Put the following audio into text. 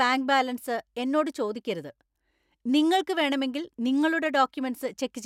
Bank balance എന്നോട് ചോദിക്കരുത്. നിങ്ങൾക്ക് വേണമെങ്കിൽ നിങ്ങളുടെ ഡോക്യൂമെന്‍റ് സ് ചെക്ക്